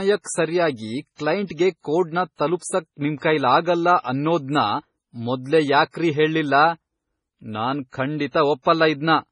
ಸಮಯಕ್ ಸರ್ಯಾಗಿ ಕ್ಲೈಂಟ್ಗೆ ಕೋಡ್ನ ತಲುಪ್ಸಕ್ ನಿಮ್ಕೈಲಾಗಲ್ಲ ಅನ್ನೋದ್ನ ಮೊದ್ಲೇ ಯಾಕ್ರೀ ಹೇಳ್ಲಿಲ್ಲ?! ನಾನ್ ಖಂಡಿತ ಒಪ್ಪಲ್ಲ ಇದ್ನ,